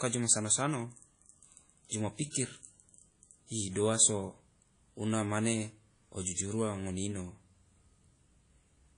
jo ma sano sano, jo ma pikr, i doa so una mane o jujur ua ngone ino?